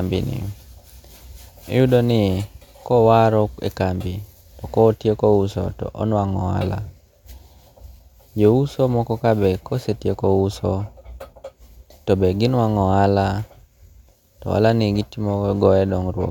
kambi ni, iyudo ni kowaro e kambi to kotieko uso to onuang'o ohala. Jo uso moko ka be kosetioeko uso tobe ginuang'o ohala. To ohala ni gitimo go e dongruok